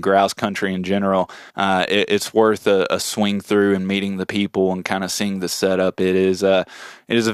grouse country in general. Uh, it, it's worth a, a, swing through and meeting the people and kind of seeing the setup. It is uh, it is a